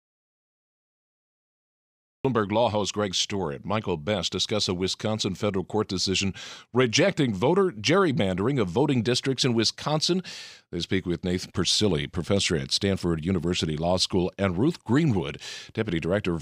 exploring Bloomberg Law host Greg Stohr and Michael Best discuss a Wisconsin federal court decision rejecting voter gerrymandering of voting districts in Wisconsin. They speak with Nathan Persily, professor at Stanford University Law School, and Ruth Greenwood, deputy director